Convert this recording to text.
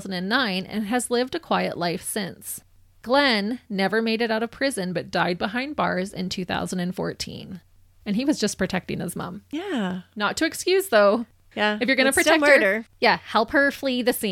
2009 and has lived a quiet life since. Glenn never made it out of prison but died behind bars in 2014. And he was just protecting his mom. Yeah. Not to excuse though. Yeah. If you're going to protect murder. her, yeah, help her flee the